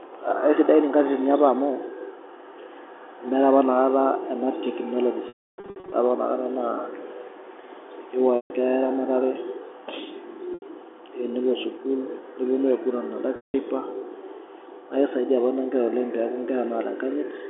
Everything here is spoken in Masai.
Eisidai nkatitin eapa amu ,meetae apa ena teknology sapuk .Ore apa keetae eramatare ,nepoi sukul ore teipa neponu aiguran .Naa kisaidia apa ina nkera oleng peeku nkera naata enkanyit.